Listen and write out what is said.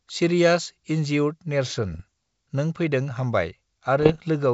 serious इनजिउर्द नेर्सोन नों फैदों हामबाय आरो लोगोआव